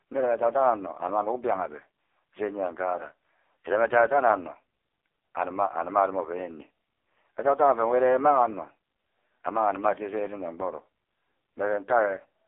mme remi edan-dana onor akuba anuck mbia habe aj́e anu ńgara. eremi edan-dan onor areme-areme oven ene. edan-dan oven îre īmang agume aje ren mboro mme íntack eh